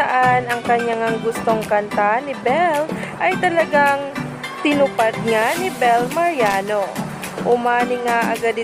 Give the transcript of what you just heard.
saan ang kanyang gustong kanta ni Belle ay talagang tinupad niya ni Belle Mariano. Umani nga agad